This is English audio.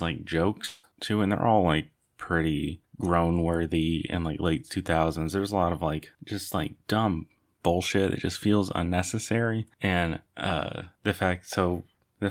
like jokes too and they're all like pretty groan worthy and like late 2000s there's a lot of like just like dumb bullshit it just feels unnecessary and uh the fact so the